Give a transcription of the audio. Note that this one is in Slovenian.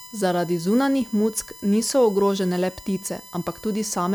Zaradi zunanjih muck niso ogrožene le ptice, ampak tudi same